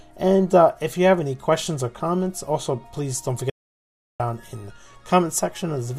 And uh, if you have any questions or comments, also please don't forget down in the comment section of this